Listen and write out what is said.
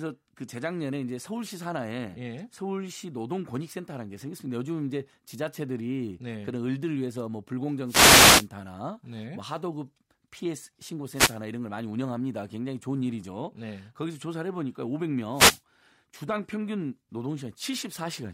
그 재작년에 이제 서울시 산하에 예. 서울시 노동권익센터라는 게 생겼습니다. 요즘 이제 지자체들이 네. 그런 을들 위해서 뭐 불공정 상담센터나 네. 뭐 하도급 피해 신고센터 하나 이런 걸 많이 운영합니다. 굉장히 좋은 일이죠. 네. 거기서 조사를 해보니까 500명 주당 평균 노동시간 74시간입니다.